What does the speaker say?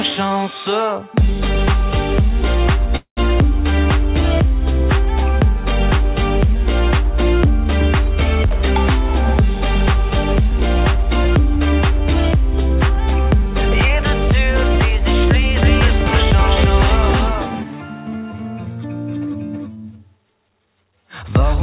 ne Chance. Warum